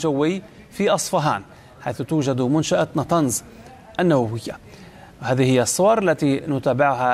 الجوي في أصفهان حيث توجد منشأة نطنز النووية هذه هي الصور التي نتابعها